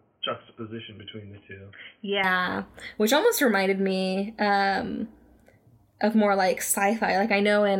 juxtaposition between the two. Yeah, which almost reminded me um, of more like sci-fi. Like I know in